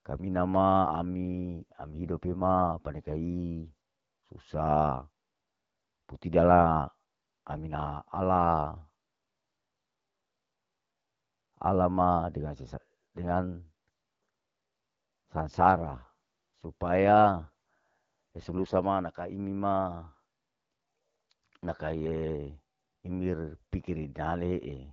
kamina ma ami, ami hidope ma paneka hihi, susa, putidala amina ala, ala ma dengan sesa dengan sangsara supaya eso lusa ma nakaimi ma, nakaiee imir pikiri nahalee,